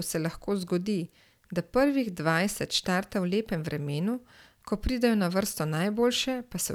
se lahko zgodi, da prvih dvajset starta v lepem vremenu, ko pridejo na vrsto najboljše, pa se